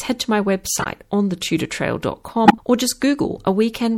head to my website on thetudortrail.com or just Google A Weekend